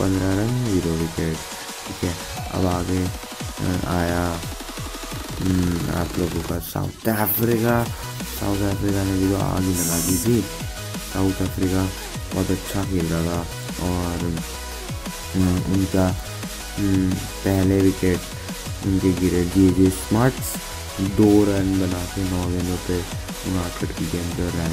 पंद्रह run zero wicket ठीक है अब आगे आया हम्म, आप लोगों का साउथ अफ्रीका साउथ अफ्रीका ने भी तो आग ही लगा दी थी साउथ अफ्रीका बहुत अच्छा खेल रहा था और हम्म, उनका हम्म, पहले विकेट उनके गिरे जी जी स्मार्ट दो रन बना के नौ गेंदों पर उनासठ की गेंद पर रैना